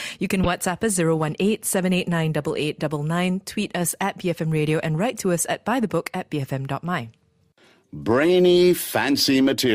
You can WhatsApp us 018-789-8899, tweet us at BFM Radio and write to us at buythebook at bfm.my. Brainy fancy